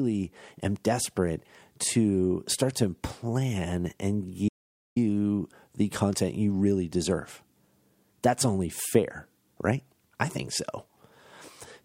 am desperate to start to plan and get you the content you really deserve. That's only fair, right? I think so.